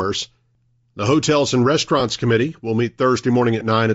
Commerce. The Hotels and Restaurants Committee will meet Thursday morning at 9 at